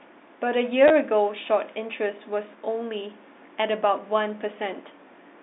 but a year ago short interest was only at about one per cent